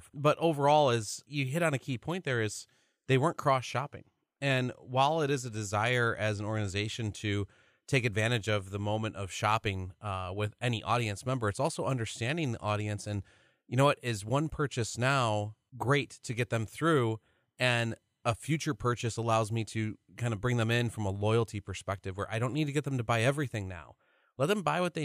But overall, is you hit on a key point there is they weren't cross shopping. And while it is a desire as an organization to take advantage of the moment of shopping uh, with any audience member, it's also understanding the audience and you know what is one purchase now great to get them through and a future purchase allows me to kind of bring them in from a loyalty perspective where I don't need to get them to buy everything now. Let them buy what they